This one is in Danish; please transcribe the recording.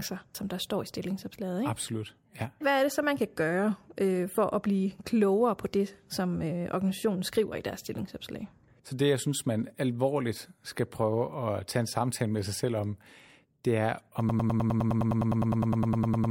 som der står i stillingsopslaget. Ikke? Absolut, ja. Hvad er det så, man kan gøre øh, for at blive klogere på det, som øh, organisationen skriver i deres stillingsopslag? Så det, jeg synes, man alvorligt skal prøve at tage en samtale med sig selv om, det er, om